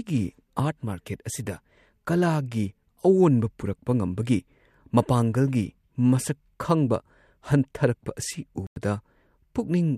art market ꯑꯁꯤꯗ ꯀꯥꯂꯥꯒꯤ ꯑꯑꯣꯟꯕ ꯄꯨꯔꯛꯄ ꯉꯝꯕꯒꯤ ꯃꯄꯥꯡꯒꯜꯒꯤ ꯃꯁꯛ ꯈꯪꯕ ꯍꯟꯊꯔꯛꯄ ꯑꯁꯤ ꯎꯕꯗ ꯄꯨꯛꯅꯤꯡ